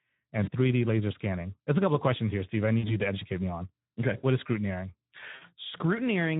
and 3D laser scanning. There's a couple of questions here, Steve. I need you to educate me on. Okay. What is scrutineering? Scrutineering